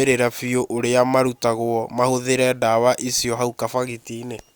biũ ũrĩa marutagwo mahũthĩre ndawa icio hau kabagiti-inĩ.